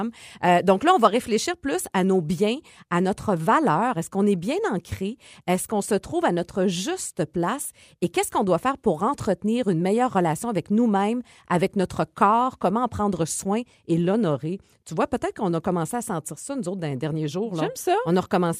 Euh, donc là, on va réfléchir plus à nos biens, à notre valeur. Est-ce qu'on est bien ancré? Est-ce qu'on se trouve à notre juste place? Et qu'est-ce qu'on doit faire pour entretenir une meilleure relation avec nous-mêmes, avec notre corps? Comment en prendre soin et l'honorer? Tu vois, peut-être qu'on a commencé à sentir ça, nous autres, dans les derniers jours. J'aime ça. On a recommencé